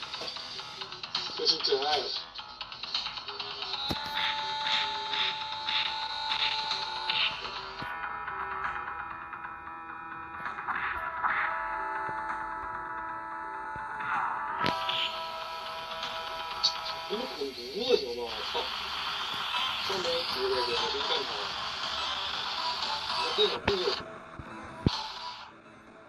你这屋子行吗？我操，上班五十块钱，我真干他！那电脑不行。